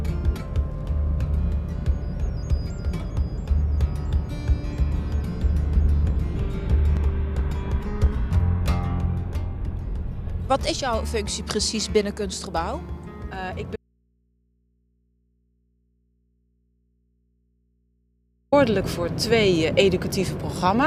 Wat is jouw functie precies binnen Kunstgebouw? Eh, ik verantwoordelijk voor twee educatieve programma's